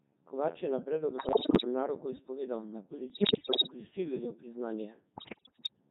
Kovač je na predobravnavnem naroku izpovedal: "Na policiji so me prisilili v priznanje.